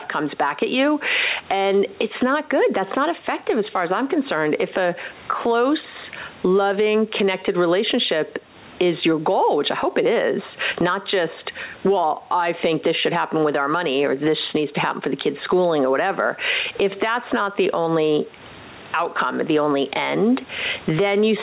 comes back at you. And it's not good. That's not effective as far as I'm concerned. If a close, loving, connected relationship is your goal, which I hope it is, not just, well, I think this should happen with our money or this needs to happen for the kids' schooling or whatever. If that's not the only outcome, the only end, then you